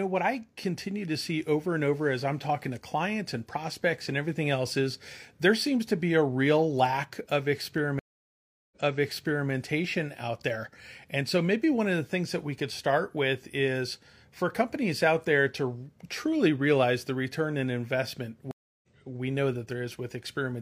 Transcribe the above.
know what I continue to see over and over as I'm talking to clients and prospects and everything else is there seems to be a real lack of experimentation out there. And so maybe one of the things that we could start with is for companies out there to truly realize the return in investment, we know that there is with